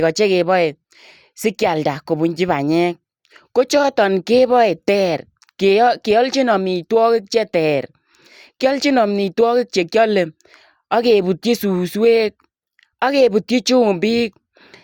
negaa che kebale sikeyaldaa kobunjii panyeek ko chotoon kebae ter keyalchiin amitwagiik che teer kiyaljiin amitwagiik che kyale akebutyii susweek agebutyii chumbiik